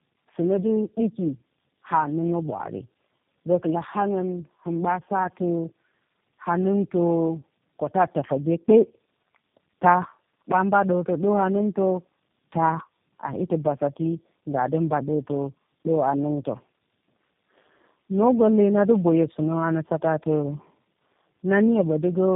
Sunnə du ɗuki ha nungyo ɓuəgra gukullə angn hɨn ɓu sa ati hanɨngtə ko te a tofoge kpe taa ɓa ba dortə ɗor haningtə. daa a itɨ basati naa ɗu ba ɗordə ɗor hanɨngtə, noogə le na du ɓoyo suna ano sataati na niyo botigə